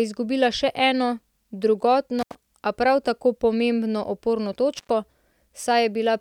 izgubila še eno, drugotno, a prav tako pomembno oporno točko, saj je bila